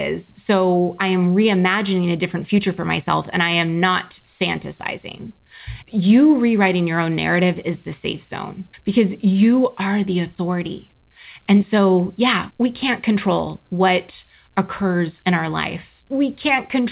So I am reimagining a different future for myself and I am not fantasizing. You rewriting your own narrative is the safe zone because you are the authority. And so, yeah, we can't control what occurs in our life. We can't